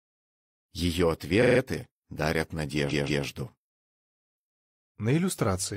Ее ответы дарят надежду на иллюстрации.